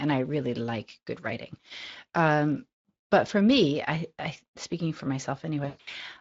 And I really like good writing. Um, but for me, I, I speaking for myself anyway,